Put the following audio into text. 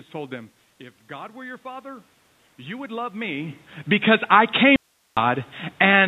told them, If God were your father, you would love me because I came God and